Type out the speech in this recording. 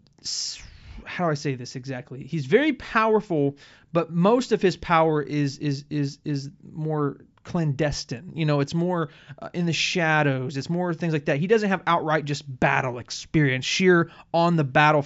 how do I say this exactly? He's very powerful, but most of his power is is is is more clandestine. You know, it's more uh, in the shadows. It's more things like that. He doesn't have outright just battle experience, sheer on the battlefield